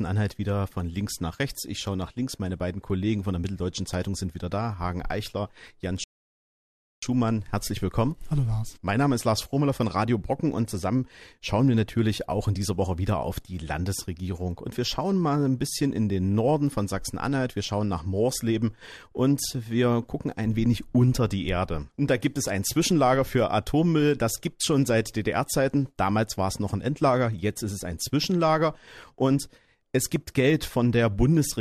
Sachsen-Anhalt wieder von links nach rechts. Ich schaue nach links. Meine beiden Kollegen von der Mitteldeutschen Zeitung sind wieder da. Hagen Eichler, Jan Schumann, herzlich willkommen. Hallo Lars. Mein Name ist Lars Frohmüller von Radio Brocken und zusammen schauen wir natürlich auch in dieser Woche wieder auf die Landesregierung. Und wir schauen mal ein bisschen in den Norden von Sachsen-Anhalt. Wir schauen nach Morsleben und wir gucken ein wenig unter die Erde. Und da gibt es ein Zwischenlager für Atommüll. Das gibt es schon seit DDR-Zeiten. Damals war es noch ein Endlager. Jetzt ist es ein Zwischenlager. Und es gibt Geld von der